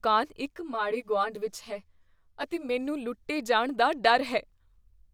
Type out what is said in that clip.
ਦੁਕਾਨ ਇੱਕ ਮਾੜੇ ਗੁਆਂਢ ਵਿੱਚ ਹੈ ਅਤੇ ਮੈਨੂੰ ਲੁੱਟੇ ਜਾਣ ਦਾ ਡਰ ਹੈ।